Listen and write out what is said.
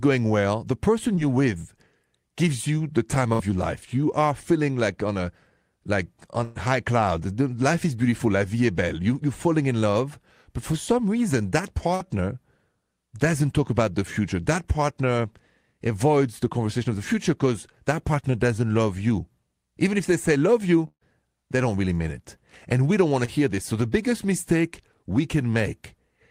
going well. The person you're with gives you the time of your life. You are feeling like on a like on a high cloud. Life is beautiful, la vie est belle. You, you're falling in love, but for some reason, that partner doesn't talk about the future. That partner avoids the conversation of the future because that partner doesn't love you. Even if they say love you, they don't really mean it. And we don't want to hear this. So the biggest mistake we can make